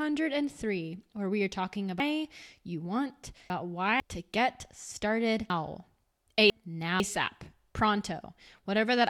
203, where we are talking about why you want to get started now, ASAP, pronto, whatever that